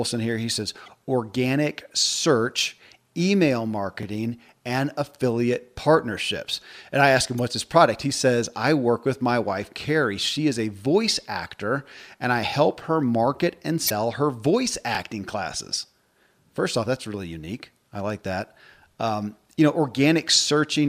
Olson here. He says, organic search, email marketing, and affiliate partnerships. And I ask him, What's his product? He says, I work with my wife, Carrie. She is a voice actor, and I help her market and sell her voice acting classes. First off, that's really unique. I like that. Um, you know, organic searching,